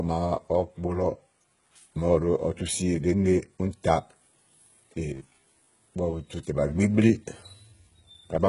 màa ɔwɔ kpo lɔ màa ɔwɔ wùlò ɔwɔ tu si ɖèé ŋè úni ta lè ígbɔ bu tu tè bà gbí blí ka bá